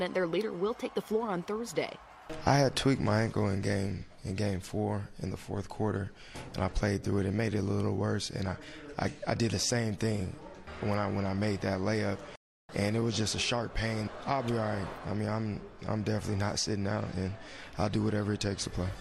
their leader will take the floor on Thursday. I had tweaked my ankle in game in game four in the fourth quarter, and I played through it. It made it a little worse, and I, I, I did the same thing when I when I made that layup and it was just a sharp pain. I'll be all right. I mean, I'm I'm definitely not sitting out, and I'll do whatever it takes to play.